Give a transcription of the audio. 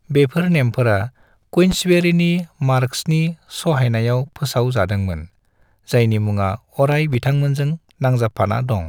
बेफोर नेमफोरा क्वींसबेरीनि मार्कसनि सहायनायाव फोसाव जादोंमोन, जायनि मुङा अराय बिथांमोनजों नंजाबफाना दं।